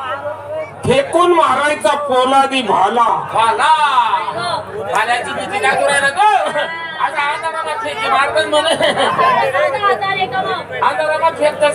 फेकून मारायचा पोलादी भाला भाला भाल्याची भीती का करायला तो आता आता बाबा फेकी मारतात म्हणे आता बाबा फेकतस